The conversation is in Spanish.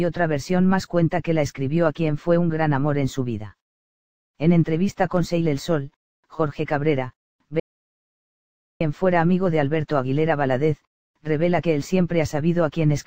otra versión más cuenta que la escribió a quien fue un gran amor en su vida. En entrevista con Seil el Sol, Jorge Cabrera, Baby quien fuera amigo de Alberto Aguilera Valadez, revela que él siempre ha sabido a quién